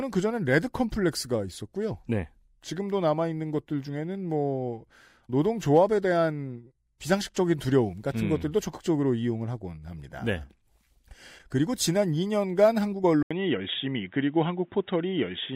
그전엔 레드 컴플렉스가 있었고요. 네. 지금도 남아있는 것들 중에는 뭐 노동조합에 대한 비상식적인 두려움 같은 음. 것들도 적극적으로 이용을 하곤 합니다. 네. 그리고 지난 2년간 한국 언론이 열심히 그리고 한국 포털이